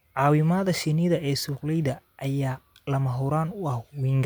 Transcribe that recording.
Caawimada shinnida ee sukukleyda ayaa lama huraan u ah wingaya.